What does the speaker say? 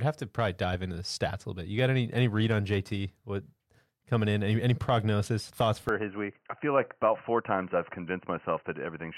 have to probably dive into the stats a little bit. You got any any read on JT? What coming in? Any, any prognosis, thoughts for his week? I feel like about four times I've convinced myself that everything